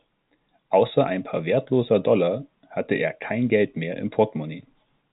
Außer ein paar wertloser Dollar hatte er kein Geld mehr im Portemonnaie.